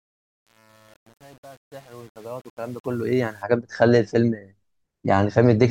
فمشاهد بقى السحر والانفجارات والكلام ده كله ايه يعني حاجات بتخلي الفيلم يعني فاهم يديك